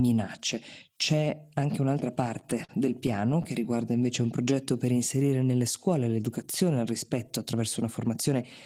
minacce. C'è anche un'altra parte del piano che riguarda invece un progetto per inserire nelle scuole l'educazione al rispetto attraverso una formazione